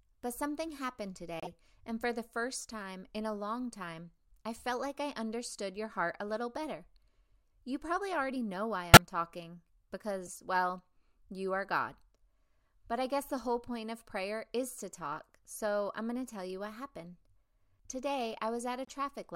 but something happened today, and for the first time in a long time, I felt like I understood your heart a little better. You probably already know why I'm talking, because, well, you are God. But I guess the whole point of prayer is to talk, so I'm going to tell you what happened. Today, I was at a traffic